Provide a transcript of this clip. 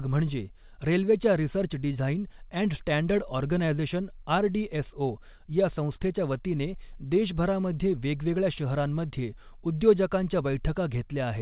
म्हणजे रेल्वेच्या research design and standard organisation RDSO या संस्थेच्या वतीने देशभरामध्ये वेगवेगळ्या शहरांमध्ये उद्योजकांच्या बैठका घेतल्या